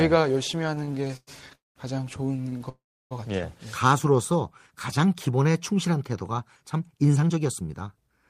저희가 열심히 하는 게 가장 좋은 것 같아요. 예. 예. 가수로서 가장 기본에 충실한 태도가 참 인상적이었습니다.